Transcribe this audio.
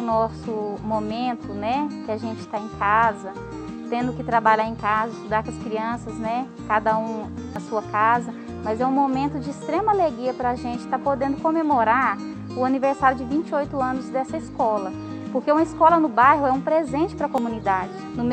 nosso momento, né, que a gente está em casa, tendo que trabalhar em casa, estudar com as crianças, né? Cada um na sua casa. Mas é um momento de extrema alegria para a gente estar tá podendo comemorar o aniversário de 28 anos dessa escola. Porque uma escola no bairro é um presente para a comunidade. No